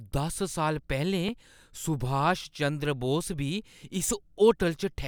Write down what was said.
दस साल पैह्‌लें सुभाष चंद्र बोस बी इस होटल च